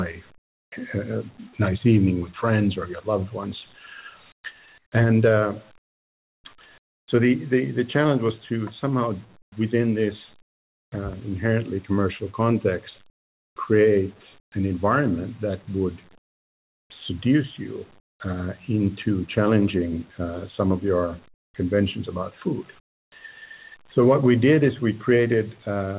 a uh, uh, nice evening with friends or your loved ones. And uh, so the, the, the challenge was to somehow within this uh, inherently commercial context, create an environment that would seduce you uh, into challenging uh, some of your conventions about food. So, what we did is we created uh,